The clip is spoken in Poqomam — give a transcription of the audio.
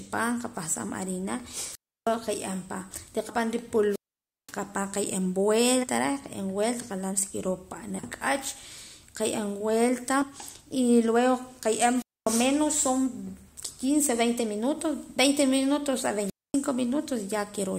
paam y qaye'eem rikapaam ripulwa qakapaam qaye'eem vuelta reh nqalam si kiroo pa ne'eh ak'ach qaye'em vuelta y luego qaye'eem menos son quince veinte minutos veinte a veinticinco minutos ya kiroo